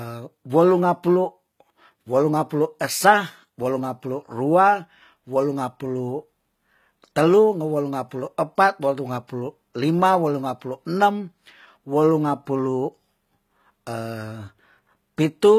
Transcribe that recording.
wolu ngapulu. Wolu ngapulu esa, wolu ngapulu rua, wolu ngapulu telu, wolu ngapulu epat, wolu ngapulu lima, wolu ngapulu enam, wolu ngapulu pitu,